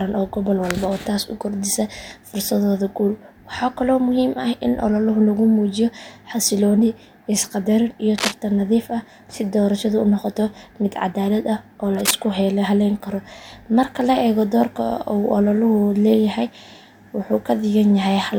oo gobol walba ah taas oo kordhisa fursadooda guul. Waxaa kaloo muhiim ah in ol’olaha lagu muujiyo xasilooni, is qaddarin iyo tartan nadiif ah si doorashadu u noqoto mid caddaalad ah oo la isku halleyn karo. Marka la eego doorka uu ol’oluhu leeyahay, wuxuu ka dhigan yahay